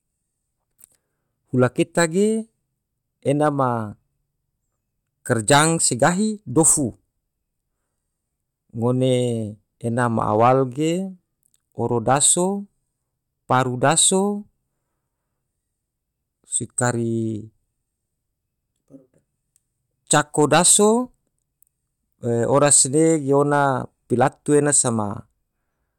hula keta ge ena ma kerjaa se gahi dofu ngone ena ma awal ge oro daso, paru daso si kari cako daso oras nare ge ona pilatu ena sama